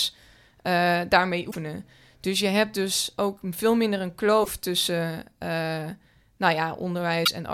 uh, daarmee oefenen. Dus je hebt dus ook veel minder een kloof tussen eh, nou ja, onderwijs en